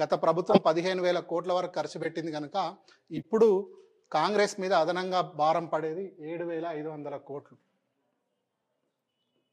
గత ప్రభుత్వం పదిహేను వేల కోట్ల వరకు ఖర్చు పెట్టింది కనుక ఇప్పుడు కాంగ్రెస్ మీద అదనంగా భారం పడేది ఏడు వేల ఐదు వందల కోట్లు